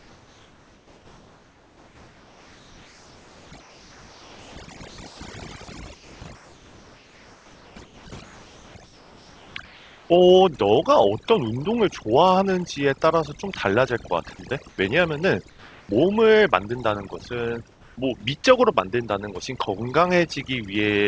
어, 너가 어떤 운동을 좋아하는지에 따라서 좀 달라질 것 같은데? 왜냐하면은 몸을 만든다는 것은 뭐 미적으로 만든다는 것인 건강해지기